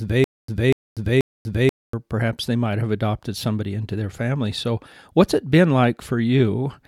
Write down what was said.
perhaps they might have adopted somebody into their family. So, what's it been like for you